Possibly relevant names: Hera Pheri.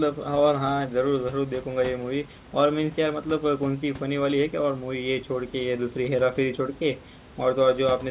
और हाँ जरूर जरूर देखूंगा ये मूवी और मीन्स यार मतलब कौन सी फनी वाली है क्या और मूवी ये छोड़ के ये दूसरी हेरा फेरी छोड़ के और तो और जो आपने